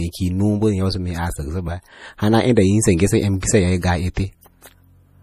mee ki yi yau yaɗda kasa sək səɓa hara yadda yín sengge sə embisaya ngaa ete